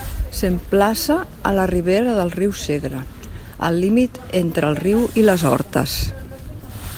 S'emplaça a la ribera del riu Segre, al límit entre el riu i les hortes.